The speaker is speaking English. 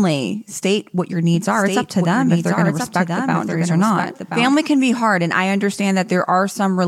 only state what your needs are it's up to them if they're going to respect the boundaries or not family can be hard and i understand that there are some